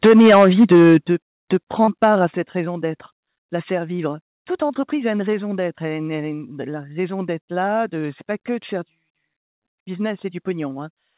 donner envie de, prendre part à cette raison d'être, la faire vivre. Toute entreprise a une raison d'être, la raison d'être là, c'est pas que de faire du business et du pognon. Hein.